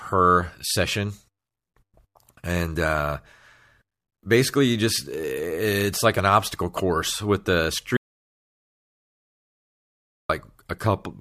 per session and uh, basically you just it's like an obstacle course with the street like a couple